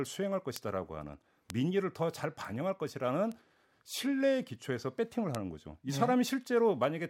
수행할 것이다라고 하는, 민의를 더 잘 반영할 것이라는 신뢰의 기초에서 배팅을 하는 거죠. 이 네. 사람이 네. 실제로 만약에